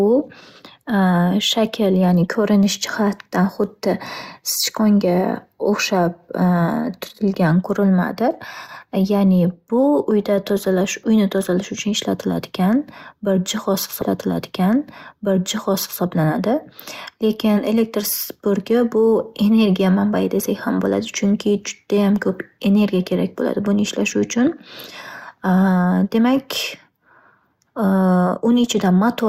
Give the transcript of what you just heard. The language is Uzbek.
bu - shakl ya'ni ko'rinish jihatdan xuddi sichqonga o'xshab tuzilgan qurilmadir. Ya'ni, bu uyda tozalash - uyni tozalash uchun ishlatiladigan bir jihoz hisoblanadi. Lekin, elektr supurgi bu energiya manbayi desak ham bo'ladi, chunki judayam ko'p energiya kerak bo'ladi buni ishlashi uchun. Demak, uni ichida motor